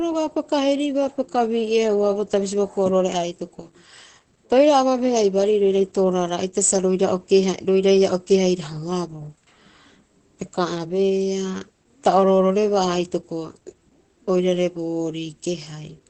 roga'a peka heribaa, peka bii'eea heuaboo. Ta bisioba hioko'i roo'ore aitoko. Poirau ababeha aibaari roirai tooraaraa'ita, sa roira okehai, roiraiha o kehai rahoaboo. Peka abeea, ta oroororeba aitoko oirare boorii kehai.